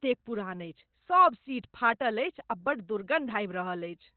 कतेक पुरान अछि। सभ सीट फाटल अछि आ बड्ड दुर्गन्ध आबि रहल अछि।